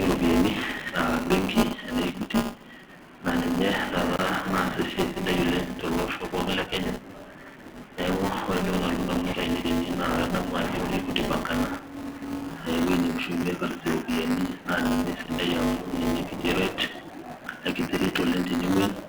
iropiyiani ah benki e Equity, ah ninye taata nas esiai sidai oleng' te ele osho pookin le Kenya. Neeku ore entoki nalotu indamunot ainei tene na kadamu ajo ke Equity bank ena, ewueji neshumie irkasisi iropiyiani na ninye esidai amu ninye kii eret. Akiti eret oleng' tenewei.